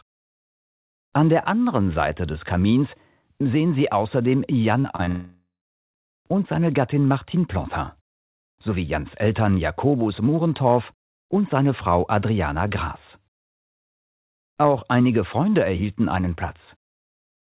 An der anderen Seite des Kamins sehen Sie außerdem Jan I. und seine Gattin Martine Plantin, sowie Jans Eltern Jakobus Murentorf und seine Frau Adriana Gras. Auch einige Freunde erhielten einen Platz.